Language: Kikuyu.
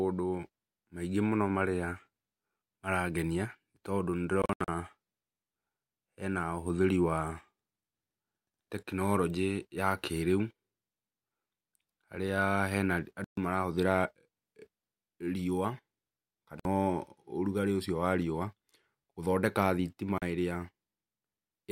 maũndũ maingĩ mũno marĩa marangenia, tondũ nĩndĩrona hena ũhũthĩri wa tekinoronjĩ ya kĩrĩũ, harĩa hena andũ marahũthĩra riũa kana rugaĩ ũcio wa riũa gũtondeka thitima ĩrĩa